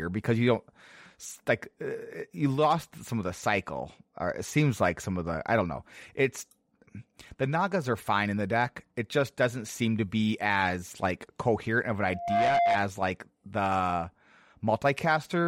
because you don't like uh, you lost some of the cycle, or it seems like some of the I don't know. It's the Nagas are fine in the deck. It just doesn't seem to be as like coherent of an idea as like the multicaster,